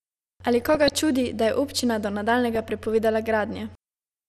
Ali koga čudi, da je občina do nadaljnjega prepovedala gradnje?